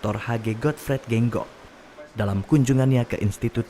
Hage Gottfried Genggo, dalam kunjungannya ke Institut